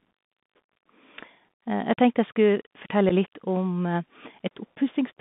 Jeg tenkte jeg skulle fortelle litt om et oppussingsprosjekt